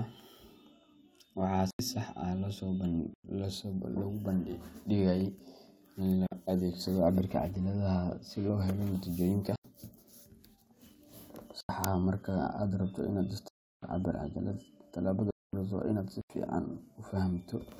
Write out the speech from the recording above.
si sax ah ayaa loogu baahanyahay in loo adeegsado cabbirka cajaladaha si loo helo natiijooyin sax ah. Marka aad rabto in aad isticmaasho cabbir-cajalad, tallaabada horreysa waa in aad si fiican u fahamto